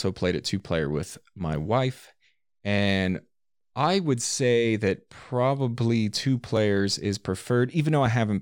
played it two player with my wife. And I would say that probably two players is preferred, even though I haven't